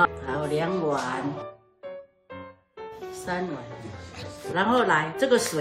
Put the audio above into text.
哈，好，两碗，三碗，然后来这个